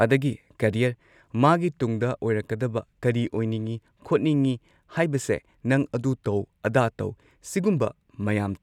ꯑꯗꯒꯤ ꯀꯔꯤꯌꯔ ꯃꯥꯒꯤ ꯇꯨꯡꯗ ꯑꯣꯏꯔꯛꯀꯗꯕ ꯀꯔꯤ ꯑꯣꯏꯅꯤꯡꯏ ꯈꯣꯠꯅꯤꯡꯏ ꯍꯥꯏꯕꯁꯦ ꯅꯪ ꯑꯗꯨ ꯇꯧ ꯑꯗꯥ ꯇꯧ ꯁꯤꯒꯨꯝꯕ ꯃꯌꯥꯝ